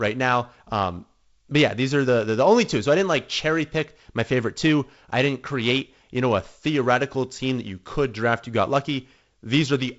right now. Um, but yeah, these are the, the, the only two. So I didn't like cherry pick my favorite two. I didn't create you know a theoretical team that you could draft. You got lucky. These are the